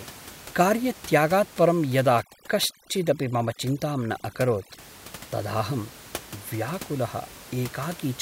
कार्यत्यागात् परं यदा कश्चिदपि मम चिन्तां न अकरोत् तदाहं व्याकुलः एकाकी